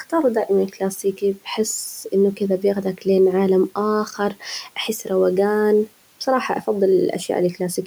دائمًا كلاسيكي، بحس إنه كدا بياخدك لين عالم آخر، أحس روجان بصراحة أفضل الأشياء الكلاسيكية